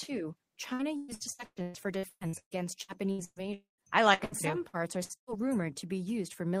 II, China used sections for defense against Japanese invasion. I like them and too. some parts are still rumored to be used for